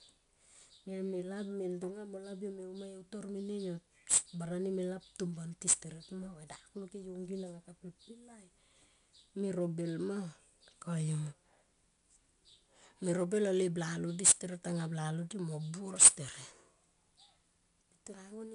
me la. Me ntonga mo lap yo me umae utor mene yo baron ni me lap tumban ti steret ma va dakuik e leoungil anga kapil pi lai me robel ma koyu. Me ro bel ale blalo di steret anga blalo di mo buor steret. Pe turangu